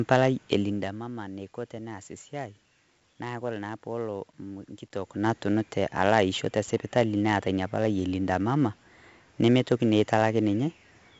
embalai elinda Mama eneiko teneas esiai naa kore naa peelo enkitok natunute alo aisho tesipitali Neeta Ina palai elinda Mama, nemeitoki naa aitalak ninye